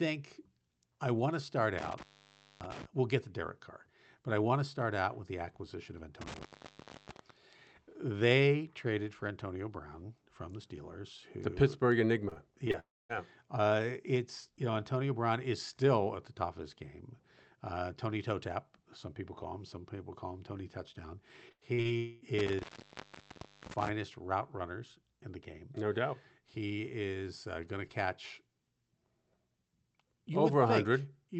think I want to start we'll get to Derek Carr, but I want to start out with the acquisition of Antonio They traded for Antonio Brown from the Steelers. Who, the Pittsburgh Enigma. Yes. Yeah. Uh, it's you know Antonio Brown is still at the top of his game. Uh, Tony Totap, some people call him, some people call him Tony Touchdown. He finest route runners in the game. No doubt. He is uh, going to catch you over a 100. you